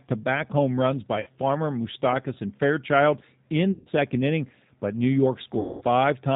to back home runs by Farmer, Moustakas, and Fairchild in second inning. But New York scored five